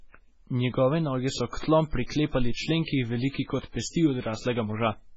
Njegove noge so k tlom priklepali členki, veliki kot pesti odraslega moža.